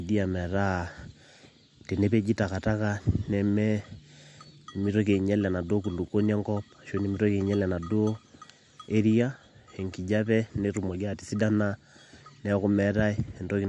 metaa tenepeji takataka nemitoki ainyial enaduo kulukuoni enkop ashu nemitoki ainyial enaduo area enkijiape netumoki atisidana, neeku meetae entoki